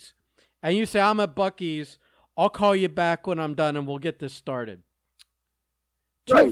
and you say, I'm at Buc-ee's. I'll call you back when I'm done and we'll get this started. Right.